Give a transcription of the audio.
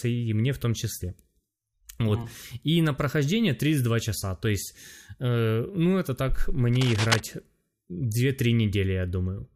и мне в том числе. Вот. Uh-huh. И на прохождение 32 часа. То есть, э, ну, это так мне играть 2-3 недели, я думаю.